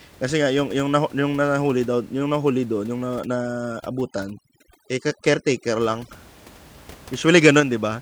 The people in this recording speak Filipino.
kasi nga yung yung yung nahuli daw yung nahuli doon yung na, naabutan eh caretaker lang usually ganun di ba